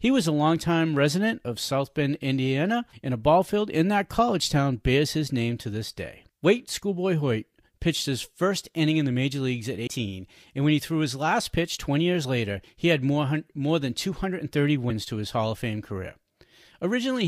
he was a longtime resident of South Bend, Indiana, and a ball field in that college town bears his name to this day. Waite, Schoolboy Hoyt pitched his first inning in the major leagues at 18, and when he threw his last pitch 20 years later, he had more, more than 230 wins to his Hall of Fame career. Originally,